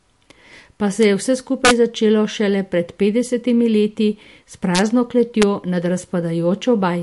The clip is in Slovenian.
Pa se je vse skupaj začelo šele pred petdesetimi leti, s prazno kletjo nad razpadajočo